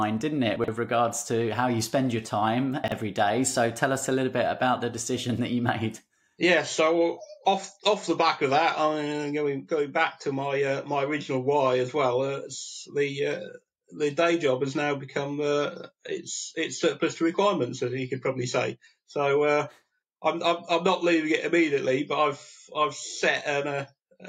mind, didn't it, with regards to how you spend your time every day? So tell us a little bit about the decision that you made. Yeah, so uh, off off the back of that, I'm going going back to my uh, my original why as well. Uh, the uh, the day job has now become uh, it's it's surplus to requirements, as you could probably say. So uh, I'm, I'm, I'm not leaving it immediately, but I've I've set an, uh,